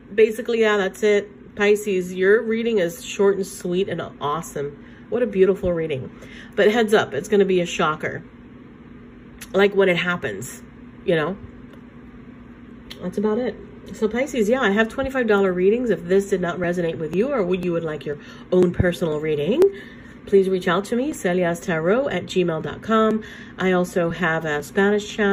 basically, yeah, that's it. Pisces, your reading is short and sweet and awesome. What a beautiful reading. But heads up, it's going to be a shocker. Like when it happens, you know? that's about it. So Pisces, yeah, I have $25 readings. If this did not resonate with you or you would like your own personal reading, please reach out to me, celiastarot at gmail.com. I also have a Spanish